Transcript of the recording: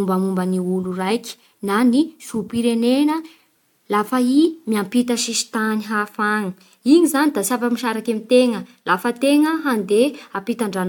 mombamomba ny olo raiky na ny zom-pirenena lafa i miampita sisin-tagny hafa agny. Igny zany da tsy afa-misaraky ny tegna lafa tena handeha ampitan-dranomasy.